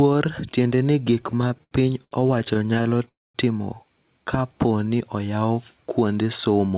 kuor tiende ni gik ma piny owacho nyalo timo kapooni oyaw kuonde somo